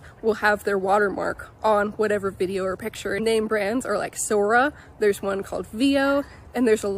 will have their watermark on whatever video or picture it name brands are like Sora, there's one called Veo, and there's a